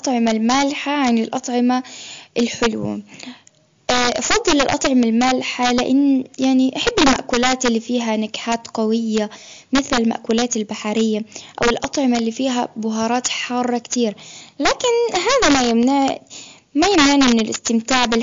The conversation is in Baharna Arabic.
المالحة عن الأطعمة الحلوة، أفضل الأطعمة المالحة لإن يعني أحب المأكولات اللي فيها نكهات قوية، مثل المأكولات البحرية أو الأطعمة اللي فيها بهارات حارة كتير، لكن هذا ما يمنع -ما يمنعني من الإستمتاع